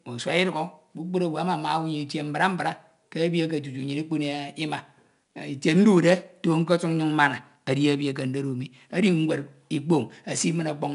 Usua idukho, kpukpru owu amama owu, nnyin etie mbia mbra ke ebi eke tutu nnyin ikpuni ima etie ndude toño nkọsuk nyuñ mmana edi ebi eke nsuk nodu mi edi ñwed ikpoñ esi min ọwọrọ